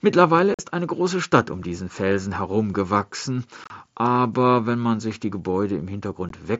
Mittlerweile ist eine große Stadt um diesen Felsen herumgewachsen, aber wenn man sich die Gebäude im Hintergrund